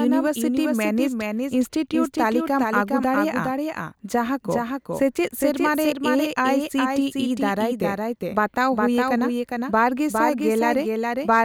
ᱥᱟᱱᱟᱢ university managed institute ᱛᱟᱞᱤᱠᱟᱢ ᱟᱹᱜᱩ ᱫᱟᱲᱮᱭᱟᱜᱼᱟ ᱡᱟᱦᱟᱸᱠᱚ ᱥᱮᱪᱮᱫ ᱥᱮᱨᱢᱟᱨᱮ A I C T E ᱫᱟᱨᱟᱭᱛᱮ ᱵᱟᱛᱟᱣ ᱦᱩᱭ ᱟᱠᱟᱱᱟ ᱵᱟᱨᱜᱮᱥᱟᱭ ᱜᱮᱞᱟᱨᱮᱼ